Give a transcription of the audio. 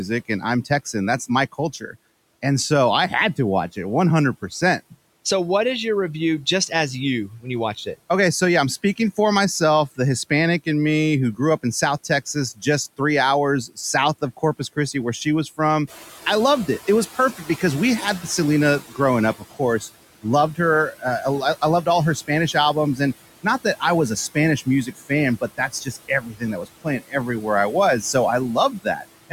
music, and I'm Texan. That's my culture, and so I had to watch it 100. percent so, what is your review just as you when you watched it? Okay, so yeah, I'm speaking for myself, the Hispanic in me who grew up in South Texas, just three hours south of Corpus Christi, where she was from, I loved it. It was perfect because we had the Selena growing up, of course. Loved her. Uh, I loved all her Spanish albums. And not that I was a Spanish music fan, but that's just everything that was playing everywhere I was. So I loved that.